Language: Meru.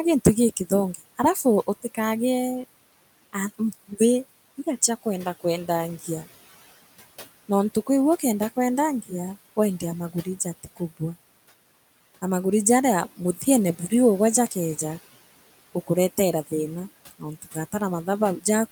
gintu igikithongi utikagie mpwi iria chia kwenda kwendangia nontu kwiu ukeenda kwendanga weendia aa maguri jatikabua na maguri jaria muthiene buru ii ugwe jakeega gukuretera thina nontu ugatara mathaba ja